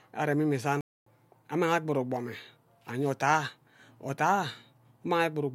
aremi mme isan amma agburu gbu amme anye oda ah othai ummang egburu